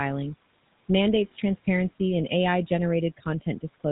profiling, mandates transparency in AI generated content disclosure,